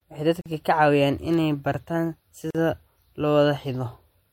Waxay dadka ka caawiyaan inay bartaan sida loo wada xidhiidho.